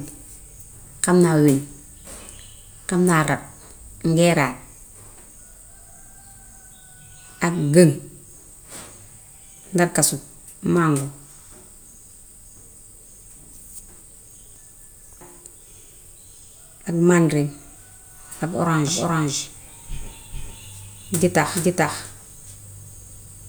xam naa wëy, xam naa rat, ngeeraa, ak gëŋ, darkasu, maango, ak màndarin ak oange, dittax. c.